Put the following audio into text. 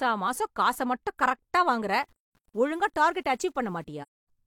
மாசம் காச மட்டும் கரெக்டா வாங்கற ! ஒழுங்கா டார்கெட் அச்சிவ் பண்ண மாட்டியா